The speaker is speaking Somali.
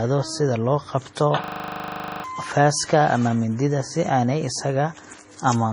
ogaadaa sida loo qabto faaska ama mindida si aaney isaga ama